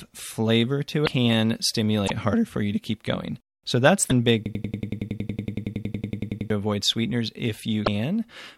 flavor to can stimulate it harder for you to keep going. So that's one big to avoid sweeteners if you can.